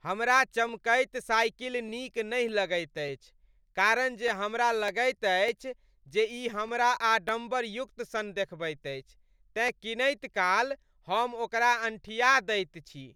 हमरा चमकैत साइकिल नीक नहि लगैत अछि कारण जे हमरा लगैत अछि जे ई हमरा आडम्बर युक्त सन देखबैत अछि, तेँ कीनैत काल हम ओकरा अनठिया दैत छी।